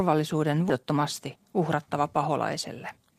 turvallisuuden ehdottomasti uhrattava paholaiselle.